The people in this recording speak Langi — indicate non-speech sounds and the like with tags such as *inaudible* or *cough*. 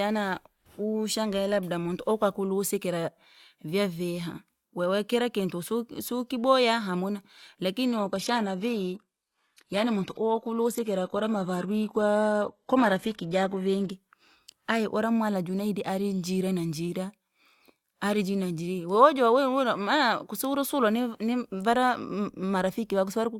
fyana *noise* ushangae labda muntu akakulusikia, vya viha, wewe kira kintu su- sukiboya hamuna, lakini wakashana vii, yani muntu okulusikira kwa mavarwi kwa- kwamarafiki javuvingi, ayi ura mwamwala junaidi ari njiri na njira, ari jii na jii wewe wojova maana suirisulwa ni- nivara m- marafiki vavu sivari